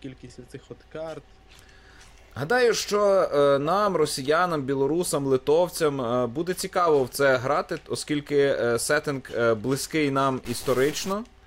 кількість цих от карт. Гадаю, що е, нам, росіянам, білорусам, литовцям е, буде цікаво в це грати, оскільки е, сеттинг е, близький нам історично